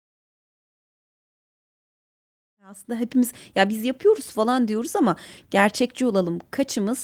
eklemek gerekiyor. E aslında hepimiz ya biz yapıyoruz falan diyoruz ama gerçekçi olalım. Kaçımız